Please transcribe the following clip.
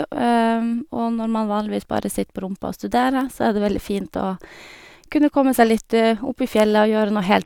Og når man vanligvis bare sitter på rumpa og studerer så er det veldig fint å kunne komme seg litt opp i fjellet og gjøre noe helt